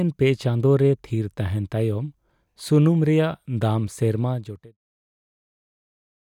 ᱯᱮ ᱪᱟᱸᱫᱳ ᱨᱮ ᱛᱷᱤᱨ ᱛᱟᱦᱮᱱ ᱛᱟᱭᱚᱢ ᱥᱩᱱᱩᱢ ᱨᱮᱭᱟᱜ ᱫᱟᱢ ᱥᱮᱨᱢᱟ ᱡᱚᱴᱮᱫᱚᱜ ᱧᱮᱞ ᱫᱚ